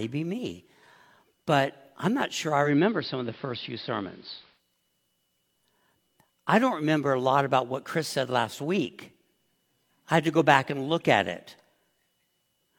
maybe me, but I'm not sure I remember some of the first few sermons. I don't remember a lot about what Chris said last week. I had to go back and look at it.